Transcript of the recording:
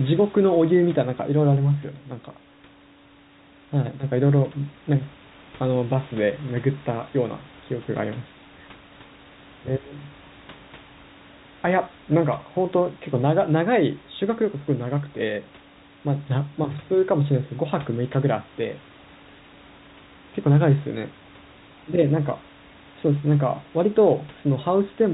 地獄のお湯みたいな、なんかいろいろありますよね。なんか、はい、なんかいろいろ、なんか、あの、バスで巡ったような記憶があります。えーあ、いや、なんか、本当結構長、長い、修学旅行すごい長くて、まあ、な、まあ、普通かもしれないですけど、5泊6日ぐらいあって、結構長いですよね。で、なんか、そうです。なんか、割と、そのハウステン